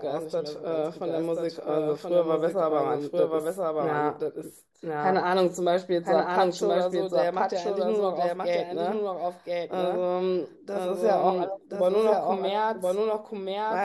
auch nicht mehr so ganz begeistert äh, von der Musik. Also früher war besser, aber man, das ist, ja, keine Ahnung, zum Beispiel jetzt so Apache oder so, der macht ja eigentlich nur noch auf Geld, ne? Also das ist ja auch alles über nur noch Kommerz.